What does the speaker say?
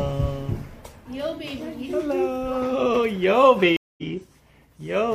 Yo baby. Hello. Yo baby. Yo